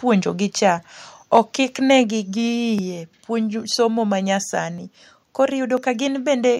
manipuonjogi ka, okik negi gi iye, puonj somo ma nyasani. Koriyudo ka gin bende